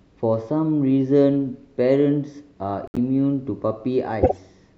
for some reason parents are immune to puppy eyes